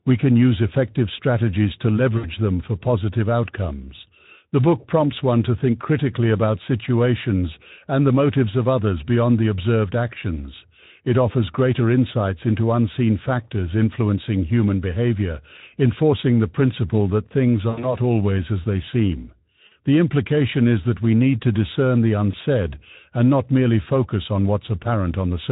we can use effective strategies to leverage them for positive outcomes. The book prompts one to think critically about situations and the motives of others beyond the observed actions. It offers greater insights into unseen factors influencing human behavior, enforcing the principle that things are always as they seem. The implication is that we need to discern the unsaid and not merely focus on what's apparent on the